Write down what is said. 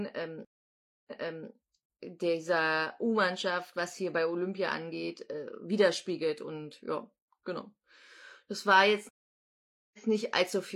ähm, dieser U-Mannschaft, was hier bei Olympia angeht, äh, widerspiegelt. Und ja, genau. Das war jetzt nicht allzu